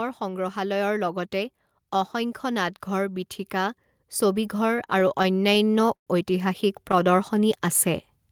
সংগ্ৰহালয়ৰ লগতে অসংখ্য নাটঘৰ, বীথিকা, ছবিঘৰ আৰু অন্যান্য ঐতিহাসিক প্ৰদৰ্শনী আছে।